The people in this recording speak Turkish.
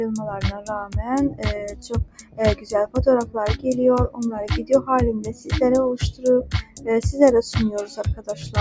ayrılmalarına rağmen e, çok ee, güzel fotoğraflar geliyor. Onları video halinde sizlere oluşturup e, sizlere sunuyoruz arkadaşlar.